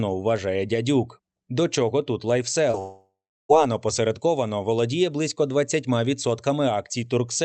Вважає дядюк. До чого тут лайфсел? Летеван опосередковано володіє близько 20% акцій Турксел